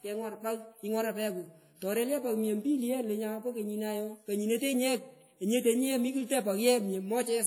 kengor pagh ingoranyi pagheku toreloye pagh mia mpili lenyai po konyinai ooh konyinetenyu yee onyetenyo ye lutoi pagh ye mia mocha